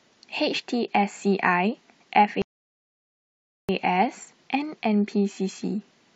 H T S C I F A S and N P C C